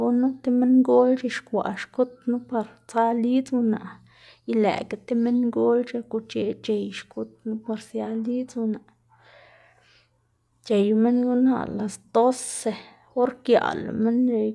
gunu ti minngol c̲h̲ixkwaꞌ xkut knu par tsa lidz unaꞌ y lëꞌkga tib minnndoꞌ c̲h̲ak uc̲h̲e c̲h̲ey xkut knu sia lidz unaꞌ, c̲h̲ey minn gunu a las dose or giaꞌl lëꞌ minn c̲h̲ey